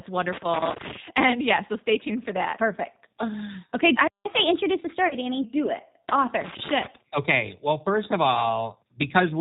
It's wonderful. And yeah, so stay tuned for that. Perfect. okay, I say introduce the story, Danny. Do it. Author, ship. Okay, well, first of all, because